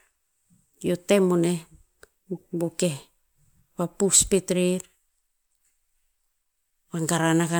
I o tem boneh bo keh vapus pet rer. Pa garan akah